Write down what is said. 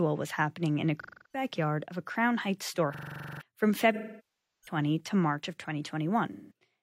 was happening in a backyard of a Crown Heights storefront from February 2020 to March of 2021.